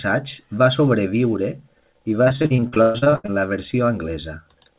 assaig va sobreviure i va ser inclosa en la versió anglesa.